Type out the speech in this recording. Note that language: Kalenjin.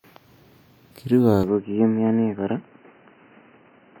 Kirue ako ki imiani kora